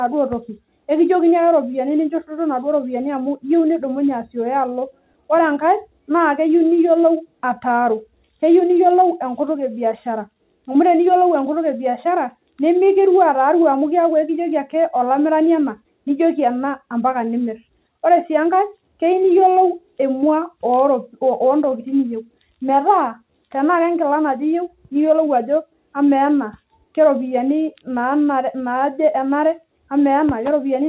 enaduo toki, ekijokini ake ropiyiani ninchurrututu inaduo ropiyiani amu iyieu nidumunye asiooyo alo. Ore enkae naa keyieu niyiolou ataaru, keyieu niyiolou enkutuk ebiashara, amu teniyiolou enkutuk ebiashara nimikiru ataaru amu ekijoki olamirani ena, nijoki ena mpaka nimirr. Ore sii enkae keyieu niyiolou emua oontokitin niyieu metaa, tenaa kenkila naje iyieu niyiolou ajo amaa ena keropiyiani naaje enare, amaa ena keropiyiani